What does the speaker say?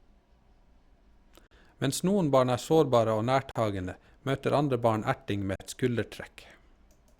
Mens noen barn er sårbare og nærtagende, møter andre barn erting med et skuldertrekk.